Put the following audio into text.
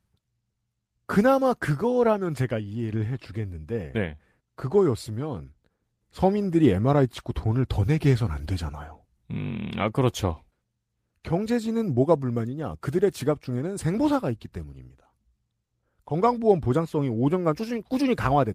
그나마 그거라면 제가 이해를 해주겠는데 네. 그거였으면 서민들이 MRI 찍고 돈을 더 내게 해선 안 되잖아요. 음, 아 그렇죠. 경제지는 뭐가 불만이냐? 그들의 지갑 중에는 생보사가 있기 때문입니다. 건강보험 보장성이 5년간 꾸준히, 꾸준히 강화됐죠.